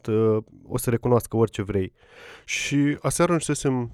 uh, o să recunoască orice vrei. Și aseară înșesem,